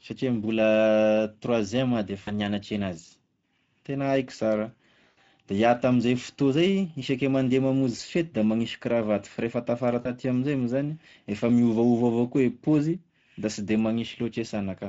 satria mbola troisiéme aho defa nianatry en'azy, tena haiko sara, iaho tamizay fotoa zay isaky e mande mamonzy fety da magnisy kravato fa rehefa afara taty amizay moa zany efa miovaova avao koa e paozy da sy de magnisy loatry esanaky.